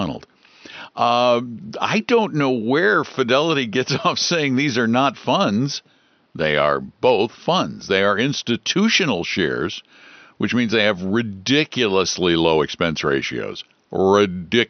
Uh, I don't know where Fidelity gets off saying these are not funds. They are both funds. They are institutional shares, which means they have ridiculously low expense ratios. Ridiculously